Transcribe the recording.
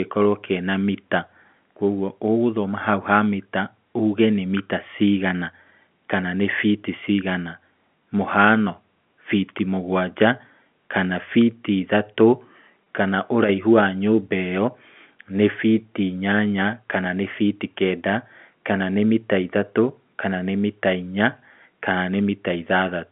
gĩkorwo kĩna na mita. Kwoguo ũgũthoma hau ha mita ũge nĩ mita cigana kana ni biti cigana. Mũhanon; biti mũgwanja kana biti ithatũ, kana ũraihu wa nyũmba ĩyo nĩ biti inyanya kana nĩ biti kenda, kana nĩ mita ithatũ kana nĩ mita inya kana nĩ mita ithathatũ.